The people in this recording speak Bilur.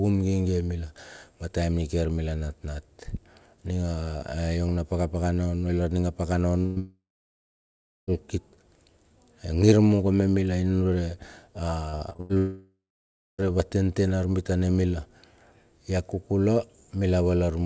um gigie mila a taem mila natnat. Ning a yong na pakapaka onno ilar a ning a pakana onno kal kit, ingir mungo me mila inunure a wa long vatenten ar bitane mila. Ya kukula mila vala